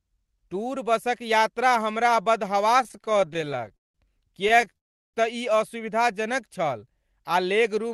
tour बसक यात्रा हमरा बदहवास कऽ देलक किएक तँ ई असुविधाजनक छल आ लेगरूम